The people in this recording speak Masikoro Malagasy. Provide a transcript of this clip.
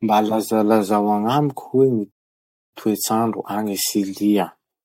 Mba lazalazao agnamiko hoe gny toetsandro agny Silia?